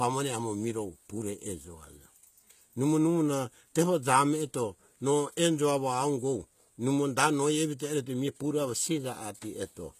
pamone amo miro pure ejo aj, nimo nuha tefo jamu eto no enjo awo au ingou nimo da no ai mie sija paja atue kito